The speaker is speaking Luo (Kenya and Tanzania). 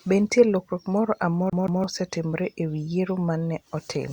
Be nitie lokruok moro amora mosetimore e wi yiero ma ne otim?